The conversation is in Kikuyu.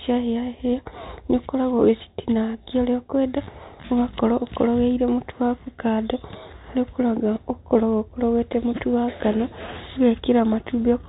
ciahĩahĩa nĩũkoragwo ũgĩcitinangia ũrĩa ũkwenda, ũgakorwo ũkorogeire mũtũ waku kando. Nĩũkoragwo ũkorogete mũtu wa ngano, ũgekĩra matumbĩ okorwo